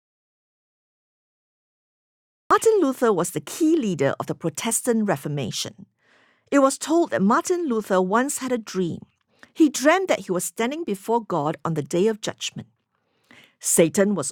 Martin Luther was the key leader of the Protestant Reformation. It was told that Martin Luther once had a dream. He dreamed that he was standing before God on the day of judgment. Satan was